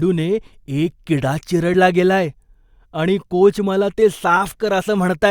चेंडूने एक किडा चिरडला गेलाय आणि कोच मला ते साफ कर असं म्हणतायेत.